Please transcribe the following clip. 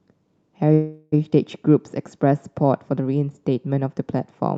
heritage groups expressed support for the reinstatement of the platform